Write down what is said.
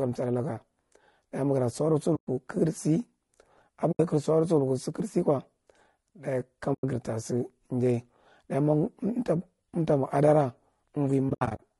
gre suudhallaka daye magre lasour sulku ka agresi ko kama gretasi jay daye umtamo adara umvoy makir